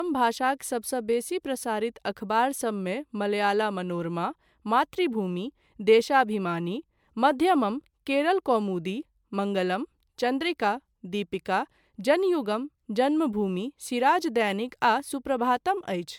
भाषाक सभसँ बेसी प्रसारित अखबार सभमे मलयाला मनोरमा, मातृभूमि, देशाभिमानी, मध्यमम, केरल कौमुदी, मङ्गलम, चन्द्रिका, दीपिका, जनयुगम, जन्मभूमि, सिराज दैनिक आ सुप्रभातम अछि।